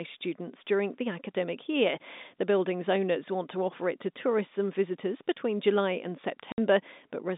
students during the academic year. The building's owners want to offer it to tourists and visitors between July and September, but